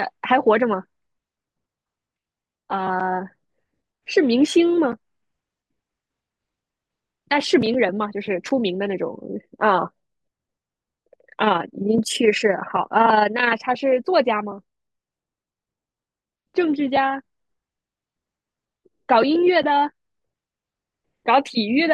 的还活着吗？呃，是明星吗？哎、是名人吗？就是出名的那种啊啊，已经去世。好，呃，那他是作家吗？政治家？搞音乐的？搞体育的？